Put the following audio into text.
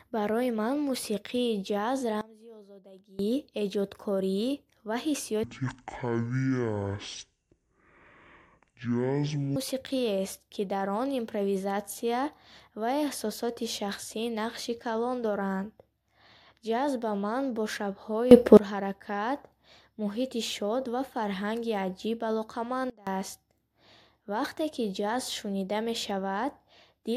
Барои ман мусиқии джаз рамзи озодагӣ, эҷодкорӣ ва ҳиссиёти қавӣ аст. Джаз мусиқиест, ки дар он импровизатсия ва эҳсосоти шахсӣ нақши калон доранд. Джаз ба ман бо шабҳои пурҳаракат, муҳити шод ва фарҳанги аҷиб алоқаманд аст. Вақте ки джаз шунида мешавад, дил